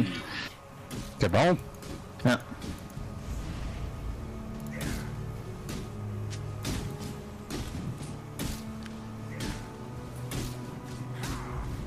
Genau. Ja.